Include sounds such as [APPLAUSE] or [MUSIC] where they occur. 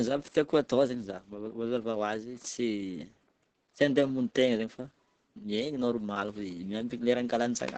zavatra tieko atao zegny zah, [HESITATION] mazava ho azy tsy tsy andeha hamonon-tegna fa miaigna normaly hoe miamby ny lera angalan-jagnahary